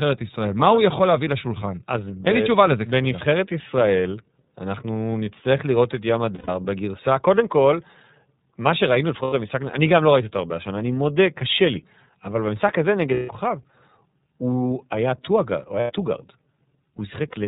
ישראל. מה הוא יכול להביא לשולחן? אז אין ב- לי תשובה לזה כרגע. בנבחרת ישראל, אנחנו נצטרך לראות את ים הדר בגרסה, קודם כל, מה שראינו לפחות במשחק, אני גם לא ראיתי אותו הרבה השנה, אני מודה, קשה לי. אבל במשחק הזה נגד הכוכב, הוא היה טוגרד. הוא היה טוגרד. הוא שיחק